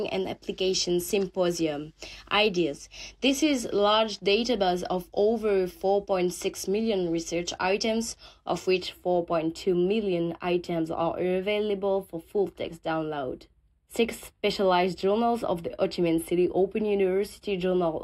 and Application Symposium. Ideas This is large database of over 4.6 million research items, of which 4.2 million items are available for full text download. Six specialized journals of the Ho Chi Minh City Open University Journal